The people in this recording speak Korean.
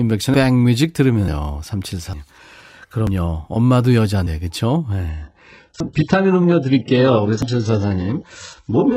인백천의 백뮤직 들으면서요. 3744님. 그럼요. 엄마도 여잔데 그렇죠? 네. 비타민 음료 드릴게요. 우리 3744님. 뭐 몇